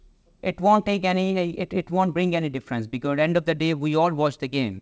it won't bring any difference because at the end of the day we all watch the game